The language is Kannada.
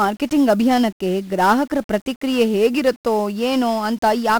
ಮಾರ್ಕೆಟಿಂಗ್ ಅಭಿಯಾನಕ್ಕೆ ಗ್ರಾಹಕ್ರ ಪ್ರತಿಕ್ರಿಯೆ ಹೇಗಿರುತ್ತೋ ಏನೋ ಅಂತ